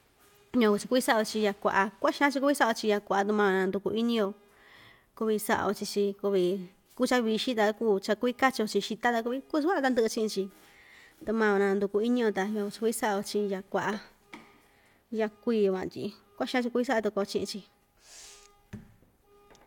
kuvi cha‑kuvi sa'a‑yo chi'in ya'a kua'a kua'á xan cha‑kuvi sa'a‑yo chi'in ya'a kua'a tu maa nduku iñi‑yo kuvi sa'a‑yo chii‑chi kuvi kuu chavixi ta kuu cha‑kuvi kachi‑yo chi'in xita ta kuvi kuu sava'a‑yo tandɨ'ɨ chi'in‑chi tu ma‑yo na nanduku iñi‑yo ta yukuan kuvi cha‑kuvi sa'a‑yo chi'in ya'a kua'a ya'a kuii van tyi kuaxan cha‑kuvi sa'a tuku‑yo chi'in‑chi.